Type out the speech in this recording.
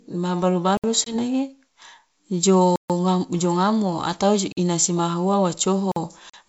ma balu balusu nege jo ngam jo ngamo atau je ina simaha ua wa coho